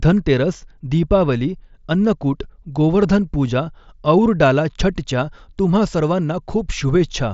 धनतेरस, दीपावली, अन्नकूट, गोवर्धन पूजा अऊर डाला छठच्या तुम्हा सर्वाना खूप शुभेच्छा.